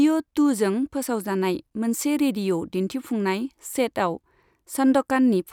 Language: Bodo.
टु जों फोसावजानाय मोनसे रेडिअ' दिन्थिफुंनाय 'चेट'आव सान्दकाननि